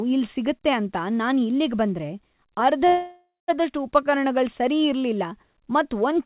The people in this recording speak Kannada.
ಇಲ್ ಸಿಗುತ್ತೆ ಅಂತ ನಾನ್ ಇಲ್ಲಿಗೆ ಬಂದ್ರೆ ಅರ್ಧದಷ್ಟು ಉಪಕರಣಗಳ್ ಸರಿ ಇರಲ್ಲಿಲ್ಲ ಮತ್ ಒಂದ್